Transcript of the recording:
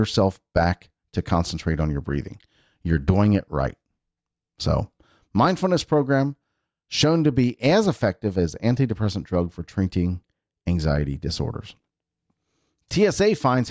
yourself back to concentrate on your breathing. You're doing it right. So, mindfulness program shown to be as effective as antidepressant drug for treating anxiety disorders. TSA finds